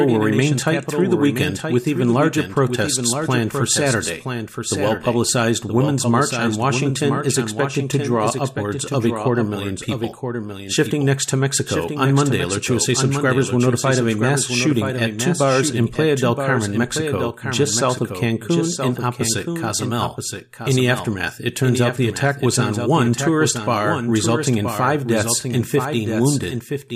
in a nation's capital will remain tight through the weekend, with even larger protests planned for Saturday. The well publicized Women's March on Washington is expected to draw upwards of a quarter million people. Shifting next to Mexico, on Monday, Alert USA subscribers were notified of a mass shooting at two bars in Playa del Carmen, Mexico, just south of Cancun and opposite Cozumel. In the aftermath, it turns out the attack was on one tourist bar, resulting in five deaths and 15